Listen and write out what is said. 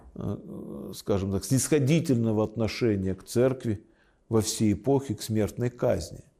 э, скажем так, снисходительного отношения к церкви во все эпохи к смертной казни.